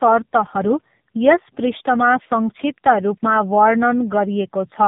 सर्तहरू यस पृष्ठमा संक्षिप्त रूपमा वर्णन गरिएको छ।